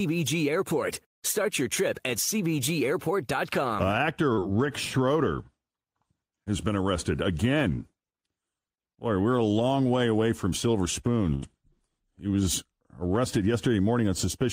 CVG Airport. Start your trip at CVGAirport.com. Uh, actor Rick Schroder has been arrested again. Boy, we're a long way away from silver spoons. He was arrested yesterday morning on suspicion